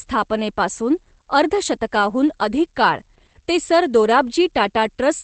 स्थापनेपासून अर्धशतकाहून अधिक काळ ते सर दोराबजी टाटा ट्रस्टचे